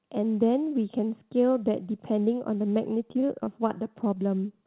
and then we can scale that depending on the magnitude of what the problem